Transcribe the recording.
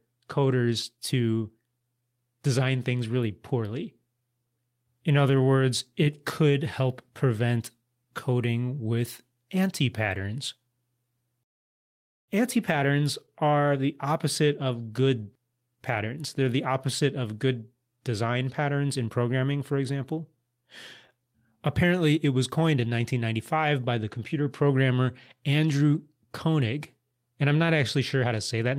coders to design things really poorly. In other words, it could help prevent coding with anti patterns. Anti patterns are the opposite of good patterns. They're the opposite of good design patterns in programming, for example. Apparently, it was coined in 1995 by the computer programmer Andrew Koenig. And I'm not actually sure how to say that